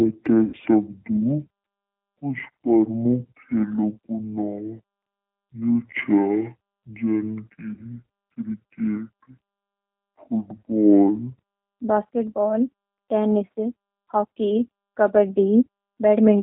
बते सकदू कुछ प्रमुख खेलों कु नौ यू छ जन कि: cricket football basketball tennis hockey kabaddi बैडमिंटन